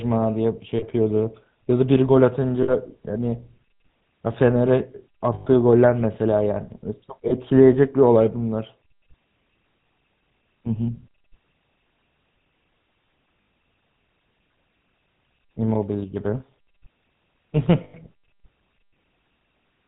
diye şey yapıyordu. Ya da bir gol atınca yani ya Fener'e attığı goller mesela yani. Çok etkileyecek bir olay bunlar. Hı hı. Immobile gibi.